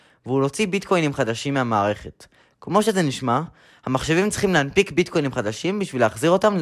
והוא להוציא ביטקוינים חדשים מהמערכת. כמו שזה נשמע, המחשבים צריכים להנפיק ביטקוינים חדשים בשביל להחזיר אותם